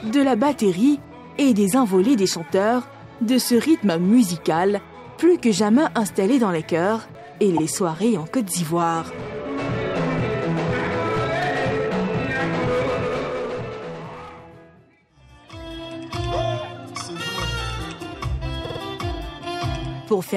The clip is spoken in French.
de la batterie et des envolées des chanteurs de ce rythme musical plus que jamais installé dans les chœurs et les soirées en Côte d'Ivoire. Pour faire